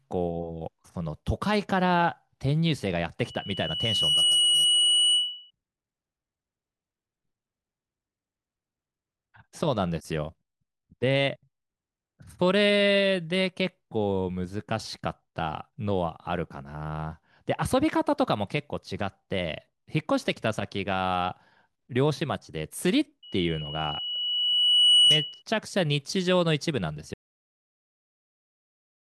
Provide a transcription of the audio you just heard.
構、その都会から転入生がやってきたみたいなテンションだったんですね。そうなんですよ。で、それで結構難しかったのはあるかな。で、遊び方とかも結構違って、引っ越してきた先が漁師町で釣りっていうのがめちゃくちゃ日常の一部なんです